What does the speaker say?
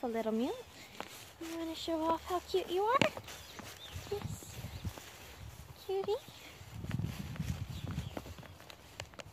little mule. You want to show off how cute you are? Yes. Cutie.